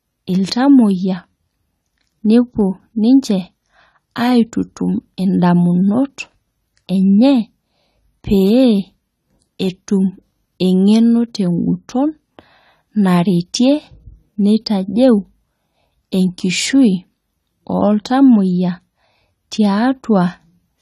iltamoyia nepuo ninche aitutum idamunot enye peyie etum eng'eno tee guton naretie jitajeu enkishui oo iltamoyia tiatua